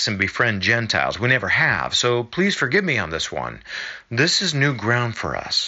and befriend Gentiles. We never have. So please forgive me on this one. This is new ground for us.